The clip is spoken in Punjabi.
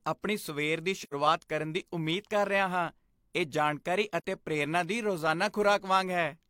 ਆਪਣੀ ਸਵੇਰ ਦੀ ਸ਼ੁਰੂਆਤ ਕਰਨ ਦੀ ਉਮੀਦ ਕਰ ਰਿਹਾ ਹਾਂ। ਇਹ ਜਾਣਕਾਰੀ ਅਤੇ ਪ੍ਰੇਰਨਾ ਦੀ ਰੋਜ਼ਾਨਾ ਖੁਰਾਕ ਵਾਂਗ ਹੈ।